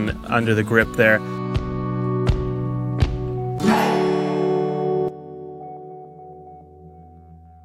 under the grip there.